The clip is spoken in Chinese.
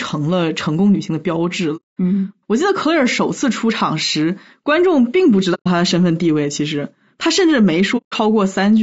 成了成功女性的标志了。嗯，我记得克丽尔首次出场时，观众并不知她的身份地位，其实她甚至没说超过三句